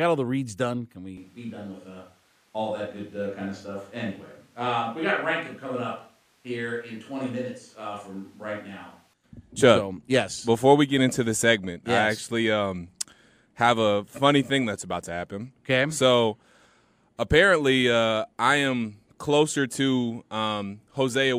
got all the reads done? Can we be done with uh, all that good uh, kind of stuff? Anyway, um, we got Rankum coming up here in 20 minutes uh, from right now. Chuck, so, yes. Before we get into the segment, yes. I actually um, have a funny thing that's about to happen. Okay. So apparently, uh, I am closer to um, Hosea